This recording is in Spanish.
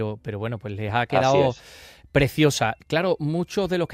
pero, pero bueno, pues les ha quedado preciosa. Claro, muchos de los que